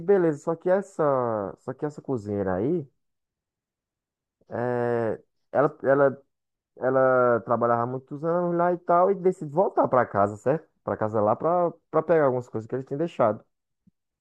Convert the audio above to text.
beleza. Só que essa, só que essa cozinheira aí, é, ela, ela, ela trabalhava muitos anos lá e tal e decide voltar pra casa, certo? Pra casa lá pra, pra pegar algumas coisas que eles tinham deixado.